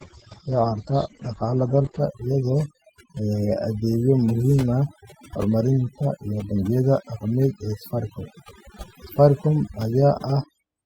ciyaartaa dhaqaalaha dalka